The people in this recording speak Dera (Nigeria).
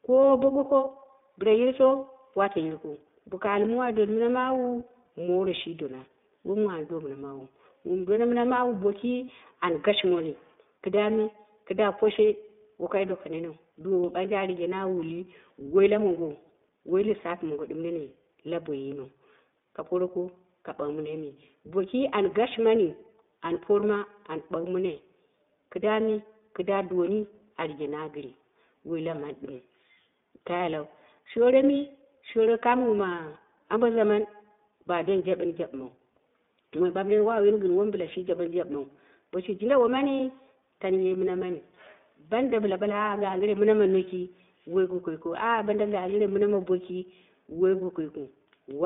kowa bo goko bila yiroto, wata yirkou, boko al mum an doni mina mawu moro shi dona, woi mu an do mina mawuu, mum dona mina mawu boki an gashi mani kida mi? Kida ɓa poshi wokai doko nenneu, duwowo, ɓanje rigeni a wuli woi la mongou, woi lissafi mongo ɗɨ m nenau la boiyi mew ka poroko ka ɓau minaime. boki an gashė ma an porma an ɓau mina i kidami kɨda dowoni a rigeni a gere, woi la mani ɗɨmɨu, kai alau. min shoore me? Shoo kame woma aba zaman ba domi jaɓeni- jaɓɨman moi ɓamɓɨre wawu yini ggin wani bila shi jaɓeni jaɓimali. Bo shi jinda ni tani ye mina mani ba da bila ɓale ah ganggire ming ma noki woi goko yikiu anh; banda gangg lre mana ma boki, woi go ko yikiu,